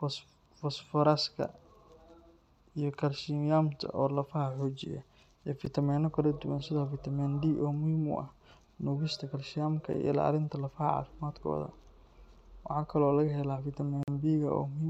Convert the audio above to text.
fosfooraska iyo kaalshiyamta oo lafaha xoojiya, iyo fiitamiinno kala duwan sida fiitamiin D oo muhiim u ah nuugista kaalshiyamka iyo ilaalinta lafaha caafimaadkooda. Waxaa kaloo laga helaa fiitamiin B-ka oo muhiim